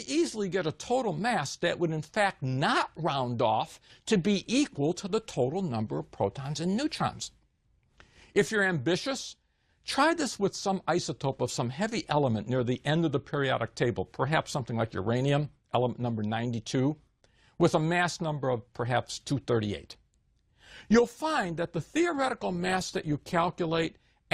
easily get a total mass that would in fact not round off to be equal to the total number of protons and neutrons. If you're ambitious, try this with some isotope of some heavy element near the end of the periodic table, perhaps something like uranium, element number 92, with a mass number of perhaps 238. You'll find that the theoretical mass that you calculate